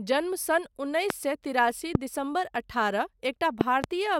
जन्म सन् उन्नैस सए तिरासी दिसम्बर अठारह, एकटा भारतीय